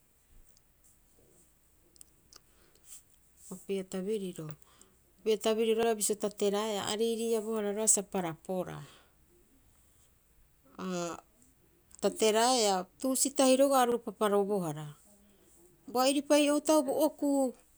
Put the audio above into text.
Opii'a tabiriro, opii'a tabiriro bisio tateraeaa, ariiriiabohara roga'a sa paraporaa. Tateraea, tuusitahi roga'a aru paparobohara. Boa'iripai outau bo okuu,